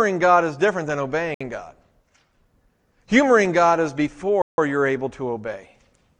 God is different than obeying God. Humoring God is before you're able to obey.